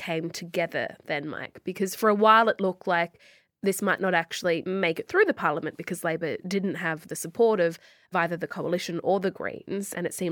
came together then, Mike, because for a while it looked like this might not actually make it through the parliament because Labor didn't have the support of either the coalition or the Greens, and it seemed